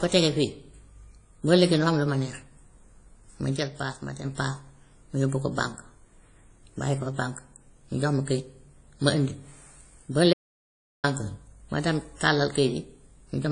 ko tegee fii bu ëllëgee du am lu ma neex, ma jël paas ma dem paas ma yóbbu ko banque, bàyyi ko banque ñu jox ma këyit ma indi bu ëllegee banque bi ma dem tàllal këyit yi ñu jox